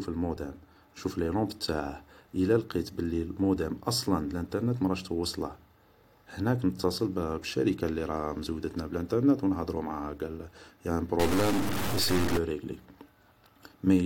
المودام نشوف لي لومب تاعه إلى لقيت بلي المودام أصلا الانترنت مراهش توصله هناك نتصل بالشركة لي راها مزودتنا بالانترنت نهدرو معاها ڨال إليا أن بروبلام إسيي دو لو ريڨلي مي إلى